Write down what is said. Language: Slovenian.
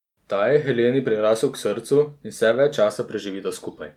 Ta je Heleni prirasel k srcu in vse več časa preživita skupaj.